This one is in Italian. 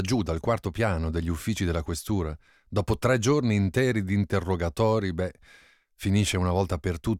giù dal quarto piano degli uffici della questura, dopo tre giorni interi di interrogatori, beh, Finisce una volta per tutte